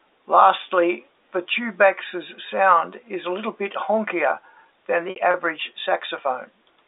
Lastly, the tubax's sound is a little bit "honkier" than the average saxophone.